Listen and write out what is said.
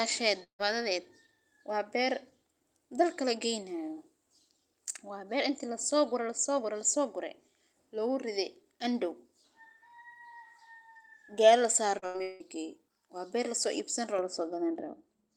sheed waa dad weyd waa beer. Dalka la gaynaayo waa beer inta la soo gura la soo baro la soo guray la u riday andu. Gel la saaro meeligii waa beer la soo iibsan rao la soo ganaan rao